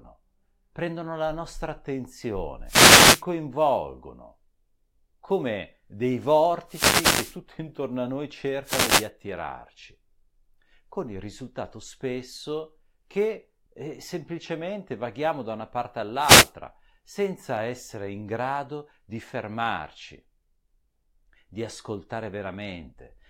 prendono la nostra attenzione, ci coinvolgono, come dei vortici che tutto intorno a noi cercano di attirarci, con il risultato spesso che eh, semplicemente vaghiamo da una parte all'altra, senza essere in grado di fermarci, di ascoltare veramente,